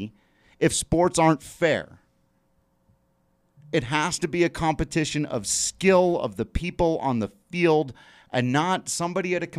if sports aren't fair. It has to be a competition of skill of the people on the field and not somebody at a